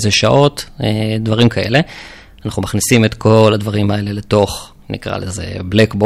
שעות, דברים כאלה. אנחנו מכניסים את כל הדברים האלה לתוך נקרא לזה black